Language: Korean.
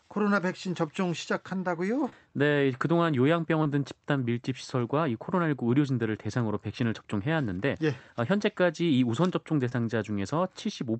코로나 백신 접종 시작한다고요? 네, 그동안 요양병원 등 집단 밀집 시설과 이 코로나19 의료진들을 대상으로 백신을 접종해 왔는데 예. 어, 현재까지 이 우선 접종 대상자 중에서 75%